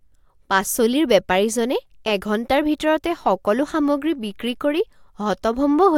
পাচলিৰ বেপাৰীজনে এঘণ্টাৰ ভিতৰতে সকলো সামগ্ৰী বিক্ৰী কৰি হতভম্ব